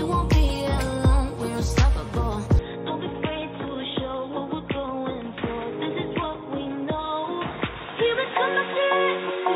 You won't be alone, we're unstoppable. Don't be afraid to show what we're going for. This is what we know. Here still